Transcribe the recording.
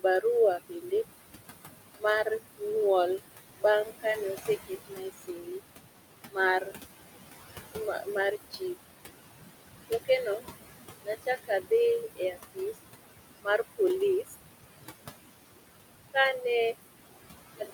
barua bende mar nyuol bang kane oseketnae seii mar chief. Tokendo ne achak adhi e apis mar polis kane adhi